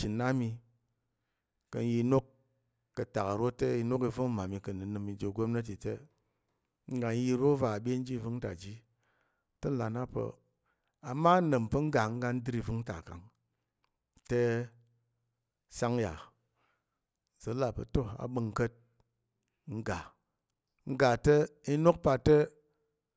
ichən na mi ka̱ n yi inok ka̱ tak ro te, inok i va̱ mmami ka̱ nnənəm i ji ogobnati te, ngga iro va̱ ɓyen ji i vən ta ji. Te nlà a na pa̱ ama n ɗom pa̱ ngga ngga n dər i va̱n ta kang te sang yà. Uza̱ là pa̱ to a ɓa̱ng ka̱t ngga. Ngga te inok pa te